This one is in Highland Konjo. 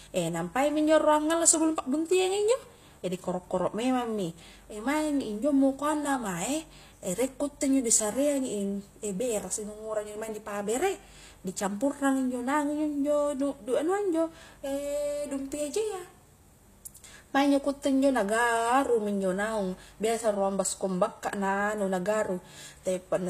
nampai mi injo ruang allo sebelung pa'buntingang a injo, jadi koro-koro memang mi, maing injo mukoang na mae, riek ku utte injo di sareangi i, berasa injo nu ngura injo nu maeng di pabere, di campurrang injo naung injo-njo dumpi ejayya, maing injo kuutte injo na garu minjo naung, biasa ruang baskong bakka na anu na garu, tapi punna